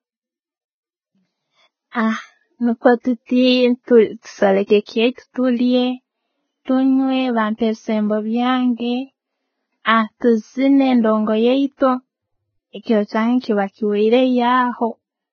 Nikwotuti, tusale cake yaitu tulye, tunywe, bampe ebisembo byange tuzine endongo yaitu, ekiro kyange kiba kihoireyo aho.